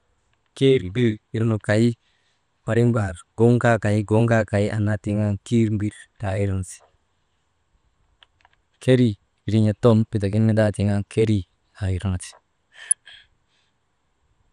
kir mbir aa irnu kay barik mbaar gun kaa kay, gun kaa kay annaa tiŋ an kir mbir aa irnu ti, kirii wirin jaa dom bitagin nindaa tiŋ an kerii aa irnu ti,